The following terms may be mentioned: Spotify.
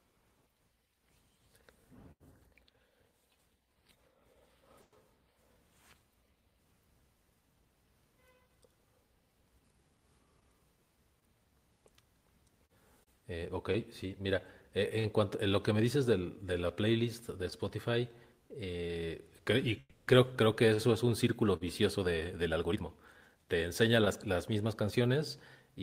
Eh, ok, sí, mira, eh, en cuanto en lo que me dices del- de la playlist de Spotify, eh, cre- y creo, creo que eso es un círculo vicioso de- del algoritmo. Te enseña las, las mismas canciones